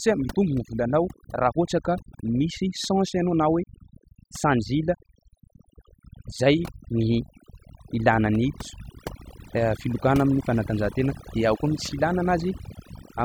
satsia mitombo ny volanao raha ohatsa ka misy chance anao na hoe sanjila zay ny ilana ny s- amin'ny fanatanjahantena de ao koa ny tsy ilana anazy